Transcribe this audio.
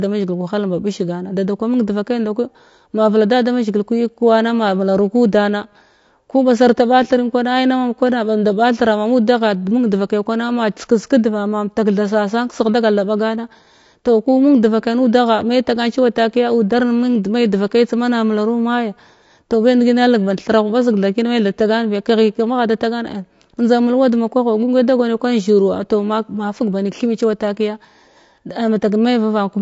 mazhigil wahalen ba b’ish gana da da kwa mung devakai ndaku ma vela da damazhigil ki ikuwana ma mularu kudana ku ba sarta ɓa thirin kwana ai namam kwana mam da ba thira mam nudagha mung devakai kwana ma tsikas kaldva ma mtak tha sasan kesigh dagal da ɓagana toh ko mung devakai nudagha me tagan cewa takiya udaren mung mai devakai ta mana milaru maya toh bangi nalnig band thira ghuɓasg tha kin me tha tagan biya keghu kegh magha da tagan ah njda mulwad makwaho unguya dago nai kan zhirwa toh ma-ma fug ba nin kethemi cewa takiya mataka me vavan